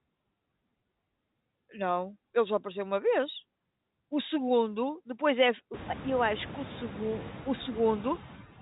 Não, ele só apareceu uma vez. O segundo, depois é. Eu acho que o segundo, o segundo,